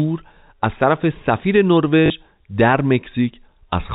از طرف سفیر نروژ در مکزیک از